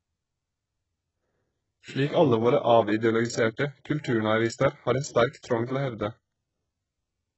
Slik alle våre avideologiserte kulturnaivistar har ein sterk trong til å hevde.